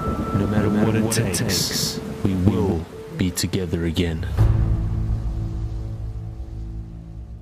No matter what it takes, we will be together again.